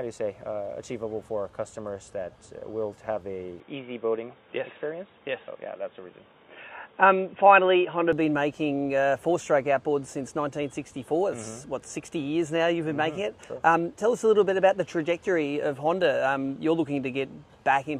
do you say, achievable for customers that will have a easy boating yes. experience. Yes. So yeah, that's the reason. Um, finally, Honda been making uh, four-stroke outboards since 1964. It's mm-hmm. what 60 years now you've been mm-hmm. making it. Sure. Um, tell us a little bit about the trajectory of Honda. Um, you're looking to get back into